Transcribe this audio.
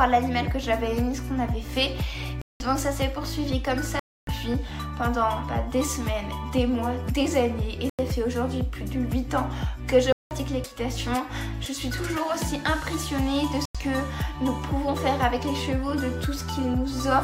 à l'animal, que j'avais aimé ce qu'on avait fait, donc ça s'est poursuivi comme ça depuis pendant bah, des semaines, des mois, des années. Et ça fait aujourd'hui plus de 8 ans que je pratique l'équitation. Je suis toujours aussi impressionnée de ce que nous pouvons faire avec les chevaux, de tout ce qu'ils nous